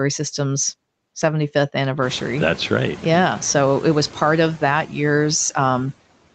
system's 75th anniversary. That's right. Yeah. So it was part of that year's um,